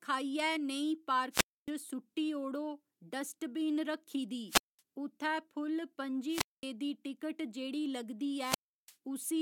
खाइइयै नेईं पार्का सु'ट्टी ओड़ो डस्टबीन रक्खी दी, उत्थै फुल पं'जी दी टिकट जेह्ड़ी लगदी उसी